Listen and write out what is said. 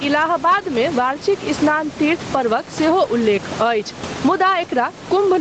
इलाहाबादमे वार्षिक स्नान तीर्थ पर्वक सेहो उल्लेख अछि, मुदा एकरा कुम्भ